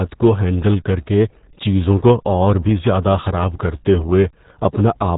کو ہینڈل کر کے چیزوں کو اور بھی زیادہ خراب کرتے ہوئے اپنا